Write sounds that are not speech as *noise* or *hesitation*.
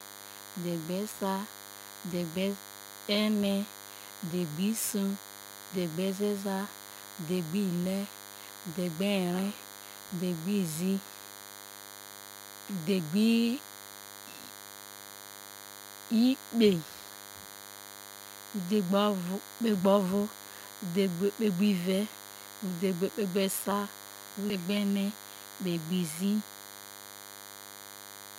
*hesitation* udhe gbesa udheghere udhegbiso udhegbezeza udhegbihre udhegberre udhegbizii udhengbikpe udhegboikpegbovo udhegbikpegbive udhegbikegbesa kpegbene kpeghizii